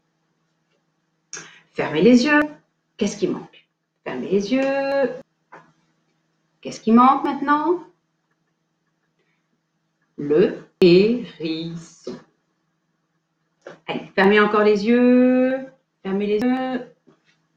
Fermez les yeux. Qu'est-ce qui manque Fermez les yeux. Qu'est-ce qui manque maintenant Le hérisson. Allez, fermez encore les yeux. Fermez les yeux.